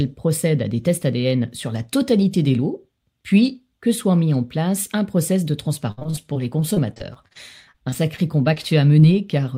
procèdent à des tests ADN sur la totalité des lots, puis que soit mis en place un process de transparence pour les consommateurs. Un sacré combat que tu as mené, car